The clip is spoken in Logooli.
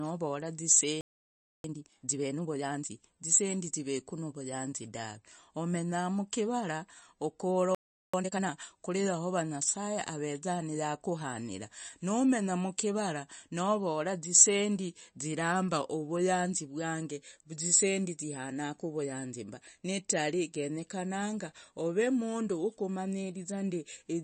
novora izisendi zive nuvuyanzi. Zisendi ziveku nuvuyanzi dave. umenya mkivara ukorondekana kure yahova nyasaye aveza niyakuhanira numenya mukivara novora zisendi ziramba uvuyanzi vwange. izisendi zihanaku uvuyanzi mba. nitare genyekananga ove umundu wukumanyirizande